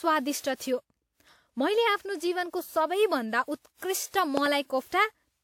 स्वादिष्ट थियो। मैले आफ्नो जीवनको सबैभन्दा उत्कृष्ट मलाई कोफ्टा